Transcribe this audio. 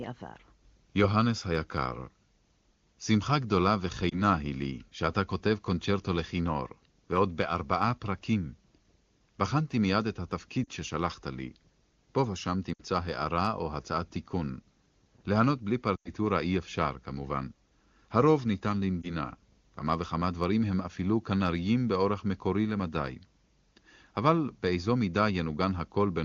עבר. יוהנס היקר, שמחה גדולה וכנה היא לי שאתה כותב קונצ'רטו לכינור, ועוד בארבעה פרקים. בחנתי מיד את התפקיד ששלחת לי. פה ושם תמצא הערה או הצעת תיקון. לענות בלי פרטיטורה אי אפשר, כמובן. הרוב ניתן לנגינה. כמה וכמה דברים הם אפילו כנריים באורח מקורי למדי. אבל באיזו מידה ינוגן הכל